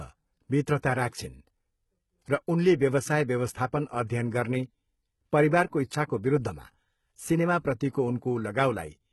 मित्रता राख्छिन्, र उनले व्यवसाय व्यवस्थापन अध्ययन गर्ने परिवारको इच्छाको विरुद्धमा सिनेमाप्रतिको उनको लगाउलाई